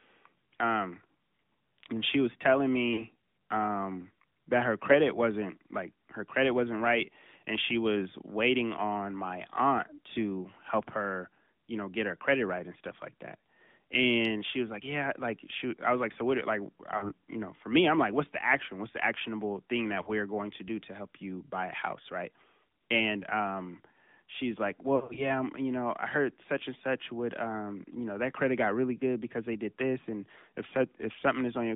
Um, and she was telling me um, that her credit wasn't like her credit wasn't right, and she was waiting on my aunt to help her, you know, get her credit right and stuff like that. And she was like, "Yeah, like shoot." I was like, "So what? like, I, you know, for me, I'm like, what's the action? What's the actionable thing that we're going to do to help you buy a house, right?" And um, she's like, well, yeah, you know, I heard such and such would, um, you know, that credit got really good because they did this, and if set, if something is on your